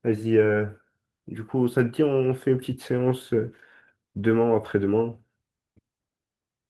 vas-y, euh, du coup, ça te dit, on fait une petite séance euh, demain ou après-demain